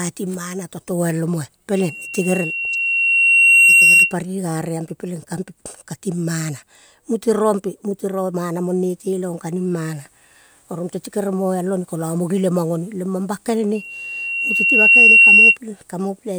gerel moial one ko mute kere naima komo bakel